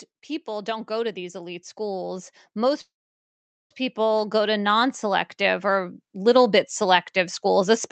people don't go to these elite schools. Most people go to non selective or little bit selective schools, especially actually brown,